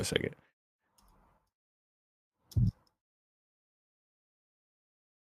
a second.